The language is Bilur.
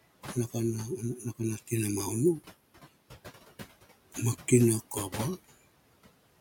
nakana nakana tinama ono ma kinakava